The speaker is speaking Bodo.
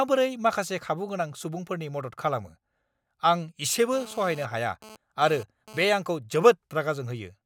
माबोरै माखासे खाबु गोनां सुबुंफोरनि मदद खालामो, आं इसेबो सहायनो हाया आरो बे आंखौ जोबोद रागा जोंहोयो।